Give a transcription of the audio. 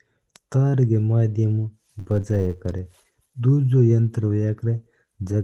तार ऊं बजाया करा है। जो यंत्र हुआ